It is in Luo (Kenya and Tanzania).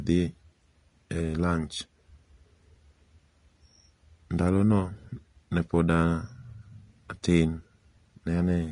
odhi e lanch. Ndalono nepod a atin, ne ane